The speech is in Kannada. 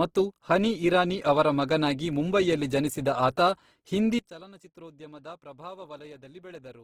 ಮತ್ತು ಹನಿ ಇರಾನಿ ಅವರ ಮಗನಾಗಿ ಮುಂಬೈಯಲ್ಲಿ ಜನಿಸಿದ ಆತ ಹಿಂದಿ ಚಲನಚಿತ್ರೋದ್ಯಮದ ಪ್ರಭಾವ ವಲಯದಲ್ಲಿ ಬೆಳೆದರು.